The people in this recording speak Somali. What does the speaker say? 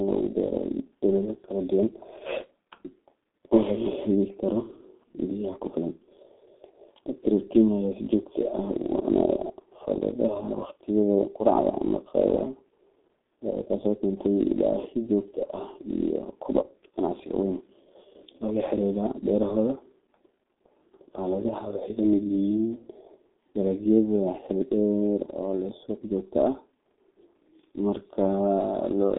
gobalada kaladuwan wixu sameeyni beeyaha kufilan dadaka keenya si joktaa waqdiayada quracda amah maqayadaha taaso keenyatay Ina sijokta aah lo cunoh oo laxariroh beerahooda, bahalkan waxay kamit yahin dalagyada derder suuq jota aah marka lo